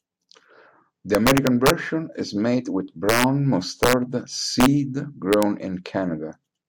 The American version is made with brown mustard seed grown in Canada.